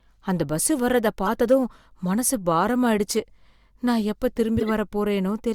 அந்த பஸ் வர்றதை பாத்ததும் மனசு பாரமாயிடுச்சு. நான் எப்ப திரும்பி வரப்போறேனோ